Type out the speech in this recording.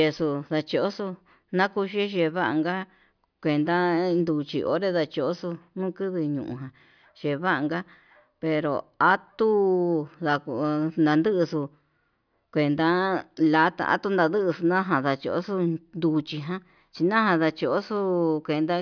ndachoxo nakuyeye vanka kuenta onré ndachoxo nukunde ño'o na chevanka pero atuu ndaku nañunxu, kuenta lata nanduxu no'o ján ndachoxo nruchiján chinja ndachoxu kuu kuenta